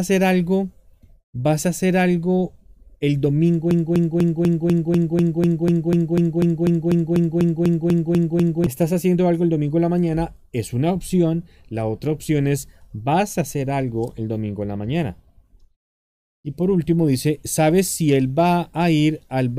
hacer algo, vas a hacer algo el domingo Estás haciendo algo el domingo en la mañana es una opción, la otra opción es vas a hacer algo el domingo en la mañana. Y por último dice, ¿sabes si él va a ir al